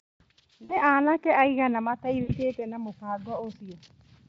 anake aigana mateithĩkĩte na mũbango ũcio?